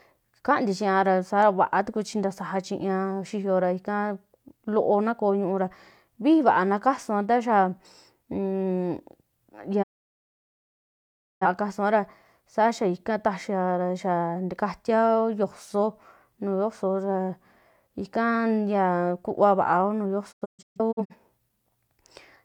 kantii chiñaara ta va'a tuku chii ntasaja chiñaa ya xiiyo, ra ika loo na koo ñu'u ra vijii vaa na kasuua ta xaa nmm ya vaa kasua ra saa ta xaa ika taxia ra xaa ntakatia yoso'o, nuju yoso'o, ra ika ya kuvaa vao nuju yoso'o, chi ta kuu